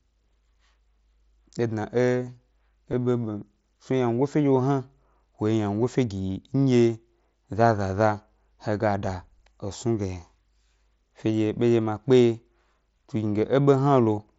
é dna é é ɓebe m, tso wyangofe nɗye wo hna wo yi wyangofe gi yi nɗye zazaza he ga da esnu ge yna, fenɗye ɓenɗye ma kpeye tugni ge é ɓe hna lo